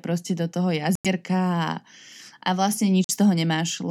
proste do toho jazierka a, a vlastne nič z toho nemáš, lebo